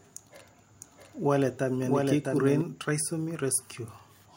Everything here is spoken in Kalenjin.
Waletap mioni keguren trisomy rescue.